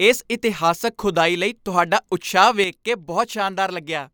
ਇਸ ਇਤਿਹਾਸਕ ਖੁਦਾਈ ਲਈ ਤੁਹਾਡਾ ਉਤਸ਼ਾਹ ਵੇਖ ਕੇ ਬਹੁਤ ਸ਼ਾਨਦਾਰ ਲੱਗਿਆ!